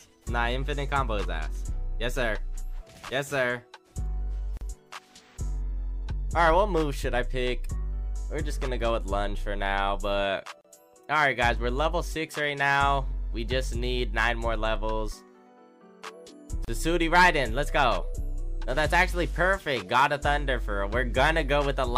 Nah, infinite combo is ass. Yes, sir. Yes, sir. Alright, what move should I pick? We're just gonna go with lunge for now, but... Alright guys, we're level 6 right now. We just need 9 more levels. Tasudi Raiden, let's go. No, that's actually perfect. God of Thunder for We're gonna go with the